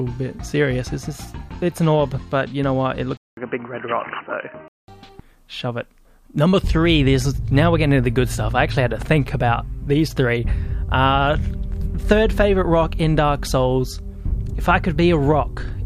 bit serious. It's, just, it's an orb, but you know what? It looks like a big red rock, so Shove it. Number three, is now we're getting into the good stuff. I actually had to think about these three. Uh, third favorite rock in Dark Souls. If I could be a rock